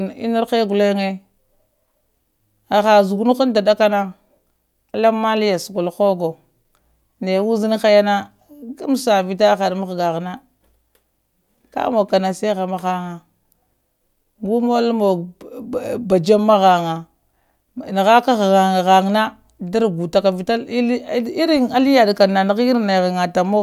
enarah gullen aha zugumahanda dakana allan mallans gull ghuwogo naya uzinihayana gama sa vita hahaɗe maghgana ka munka nasik a mahanga gumull mogowo bajjem mahanga nahaka ghanghang na da ragutaka vita irin alli yaɗakam nana hi irin alli ghangatan